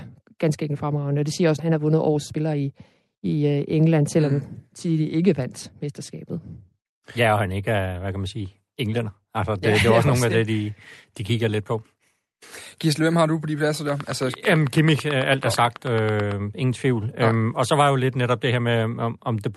ganske enkelt fremragende, og det siger også han har vundet årets spiller i, i øh, England, selvom de mm. ikke vandt mesterskabet. Ja, og han ikke er, hvad kan man sige, englænder. Altså, det, ja, det er også nogle af det, de, de kigger lidt på. Gisle, hvem har du på de pladser der? Altså... Jamen, Kimmich, øh, alt er sagt. Øh, ingen tvivl. Ja. Øhm, og så var jo lidt netop det her med om, om De